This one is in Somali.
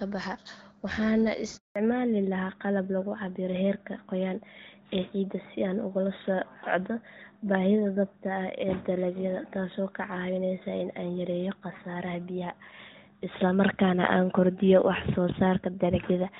ka baxa waxaana u isticmaali lahaa qalab lagu cabbiro heerka qoyaan ee ciidda si aan ula socdo baahida dhabta ah ee dalagyada taasoo ka caawinaysa in aan yareeyo khasaaraha biyaha isla markaana aan kordhiyo wax soo saarka dalagyada